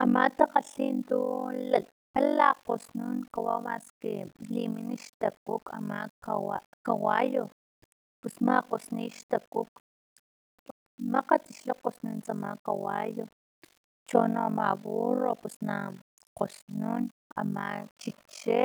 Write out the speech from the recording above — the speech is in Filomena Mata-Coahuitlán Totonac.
Ama takgalhin tu pala kgosnun kawau maski limin xtakuk ama kawa kawayu pus makgosni xtakuk makgat xla kgosnun tsama kawayu chono ama burro, pus na kgosnun ama chiche,